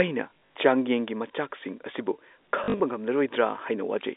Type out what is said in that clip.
ꯑꯩꯅ ꯆꯥꯡꯌꯦꯡꯒꯤ ꯃꯆꯥꯛꯁꯤꯡ ꯑꯁꯤꯕꯨ ꯈꯪꯕ ꯉꯝꯂꯔꯣꯏꯗ꯭ꯔ ꯍꯥꯏꯅ ꯋꯥꯖꯩ꯫